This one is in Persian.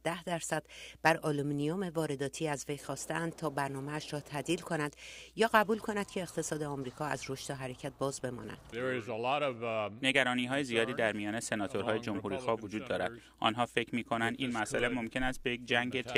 10 درصد بر آلومینیوم وارداتی از وی خواستند تا برنامهش را تعدیل کند یا قبول کند که اقتصاد آمریکا از رشد و حرکت باز بماند. Uh, نگرانی های زیادی در میان سناتورهای جمهوری خواه وجود دارد. آنها فکر می کنند این مسئله ممکن است به یک جنگ